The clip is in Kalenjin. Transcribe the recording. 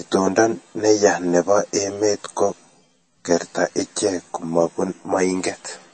itondo ne ya nebo emet ko kerta ichek komapun moinget